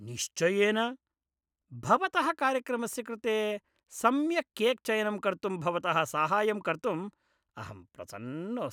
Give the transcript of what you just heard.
निश्चयेन! भवतः कार्यक्रमस्य कृते सम्यक् केक् चयनं कर्तुं भवतः साहाय्यं कर्तुं अहं प्रसन्नोऽस्मि।